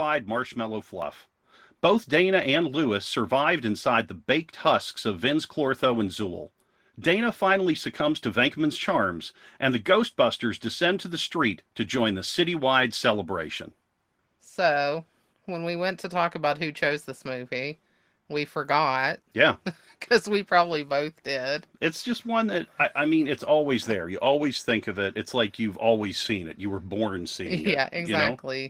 marshmallow fluff. Both Dana and Lewis survived inside the baked husks of Vinz Clortho and Zuul. Dana finally succumbs to Venkman's charms, and the Ghostbusters descend to the street to join the citywide celebration. So, when we went to talk about who chose this movie, we forgot. Yeah. Because we probably both did. It's just one that, I, I, mean, it's always there. You always think of it. It's like you've always seen it. You were born seeing it. Yeah, exactly.